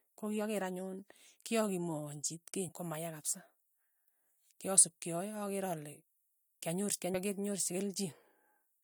ko kyakeer anyun kyakimwawan chitkinyei komaya kapsa, kyasup kiyoyo aker ale kyanyor kelchin,